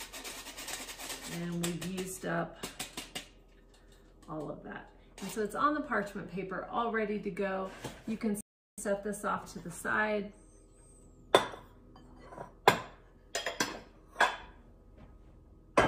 and we've used up all of that. And so it's on the parchment paper all ready to go. You can set this off to the side